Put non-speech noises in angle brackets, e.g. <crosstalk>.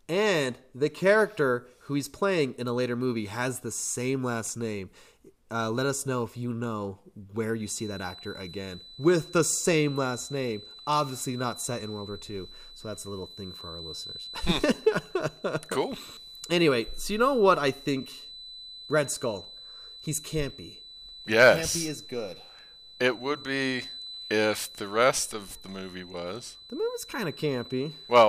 and the character who he's playing in a later movie has the same last name. Uh, let us know if you know where you see that actor again with the same last name. Obviously, not set in World War II, so that's a little thing for our listeners. Hmm. <laughs> cool. Anyway, so you know what I think? Red Skull. He's campy. Yes. Campy is good. It would be if the rest of the movie was. The movie's kind of campy. Well,